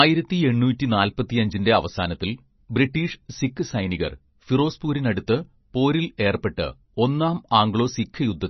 ആയിരത്തി എണ്ണൂറ്റി നാൽപ്പത്തിയഞ്ചിൻ്റെ അവസാനത്തിൽ, ബ്രിട്ടീഷ്, സിഖ് സൈനികർ ഫിറോസ്പൂരിനടുത്ത് പോരിൽ ഏർപ്പെട്ട് ഒന്നാം ആംഗ്ലോ സിഖ് യുദ്ധത്തിന്